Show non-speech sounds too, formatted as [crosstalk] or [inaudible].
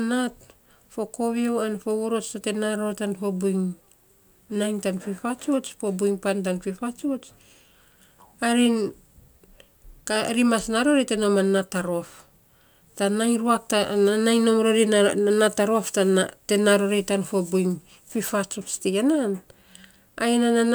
nat, fo koviou an fo vurots to te naa ror tan fo buiny nainy tan fifatsuts fo buiny fan tan fifatsuts [hesitation] ri mas naa ror ri te nom a nat a rof tan nainy ruak [hesitation] te naa rori ta fo buiny fifatsuts tiya nan. Ai nan na